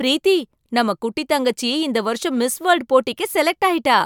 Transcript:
ப்ரீத்தி! நம்ம குட்டி தங்கச்சி இந்த வருஷம் மிஸ் வேல்டு போட்டிக்கு செலக்ட் ஆயிட்டா.